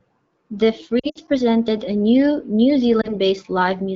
Defries presented a new New Zealand-based live music